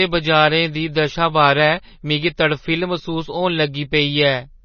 बजारें दी दशा बारै मिगी तड़फिल्ल मसूस होन लगी पेई ऐ।